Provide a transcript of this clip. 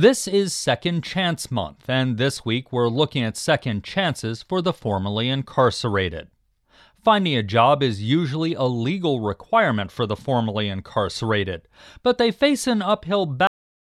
This is Second Chance Month, and this week we're looking at second chances for the formerly incarcerated. Finding a job is usually a legal requirement for the formerly incarcerated, but they face an uphill battle.